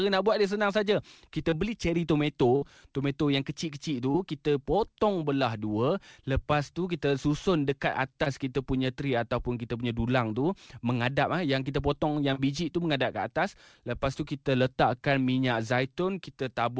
nak buat dia senang saja. Kita beli cherry tomato, tomato yang kecil-kecil tu kita potong belah dua, lepas tu kita susun dekat atas kita punya tree ataupun kita punya dulang tu mengadap eh yang kita potong yang biji tu mengadap ke atas lepas tu kita letakkan minyak zaitun kita